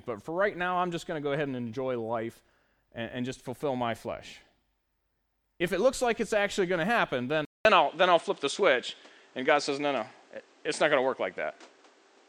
But for right now, I'm just going to go ahead and enjoy life and, and just fulfill my flesh. If it looks like it's actually going to happen, then, then, I'll, then I'll flip the switch. And God says, no, no, it's not going to work like that.